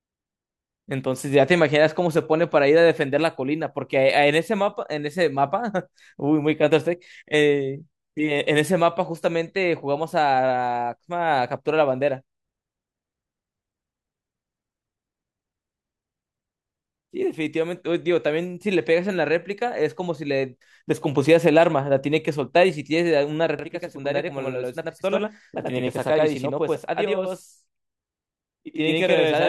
Entonces ya te imaginas cómo se pone para ir a defender la colina, porque a- a- en ese mapa, en ese mapa, uy, muy Counter-Strike, eh, y en ese mapa justamente jugamos a, a, a captura la bandera. Sí, definitivamente. Uy, Digo, también si le pegas en la réplica, es como si le descompusieras el arma, la tiene que soltar y si tienes una réplica secundaria como lo es una pistola, la tiene que sacar y si no, pues adiós. Y tienen que regresar